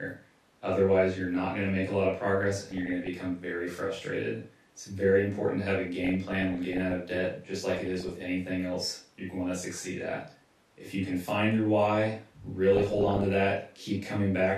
here. Otherwise, you're not going to make a lot of progress and you're going to become very frustrated. It's very important to have a game plan when getting out of debt, just like it is with anything else you want to succeed at. If you can find your why, really hold on to that, keep coming back